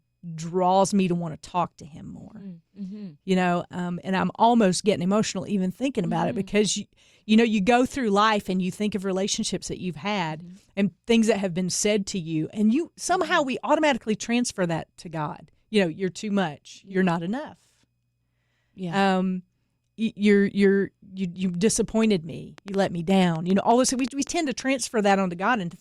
draws me to want to talk to him more. Mm, mm-hmm. You know, um, and I'm almost getting emotional even thinking about mm-hmm. it because you, you know you go through life and you think of relationships that you've had mm-hmm. and things that have been said to you, and you somehow mm-hmm. we automatically transfer that to God. You know, you're too much, you're not enough. Yeah. Um, you're you're you, you disappointed me you let me down you know all this we, we tend to transfer that onto god and to